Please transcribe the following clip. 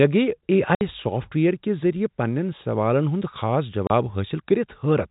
مےٚ گو٘ A I software کہ ذٔریعہٕ پنٛنین سوالن ہنٛد خاص جواب حٲصل کٔرتھ حٲرتھ۔